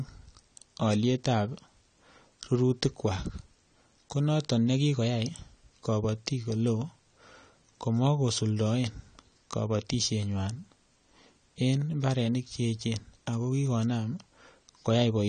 alyet ab rurutik ko noton nekikoyai kabatik oleo komo kosuldaen kabatisienywan en mbarenik Che echen ago kikonam koyai